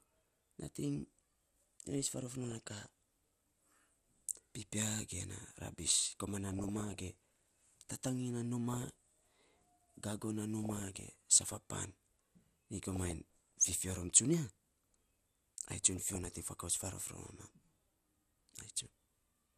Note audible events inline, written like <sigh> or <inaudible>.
nating <unintelligible> pipia ge na rabis koman na numaa ge tatagin na numaa gagon na numaa ge saf a pan nyi komainy fifo rom tsunia ai tsun fio nating fakouts faarot non mamam.